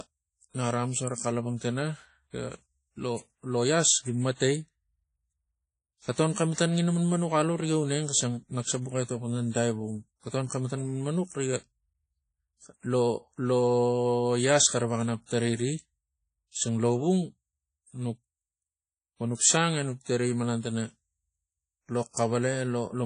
naxara axamus xara xaiapang tana e lo- lo- loias gi matai ga togon xematan ngina manmanux aiu nga uneng xisang nakse bux etok laxos pana tang saivung. Go tokon xematon manmanux nga lo- lo loias xara vexanap tarai ri xisang lovung nuk vonuk sang enuk tarai maiantana